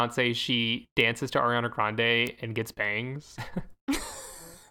fiance, she dances to Ariana Grande and gets bangs.